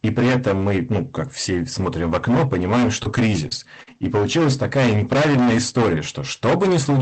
и при этом мы, ну, как все смотрим в окно, понимаем, что кризис. И получилась такая неправильная история, что что бы ни